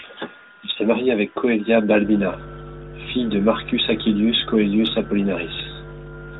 Il s'est marié avec Coelia Balbina, fille de Marcus Aquilius Coelius Apollinaris.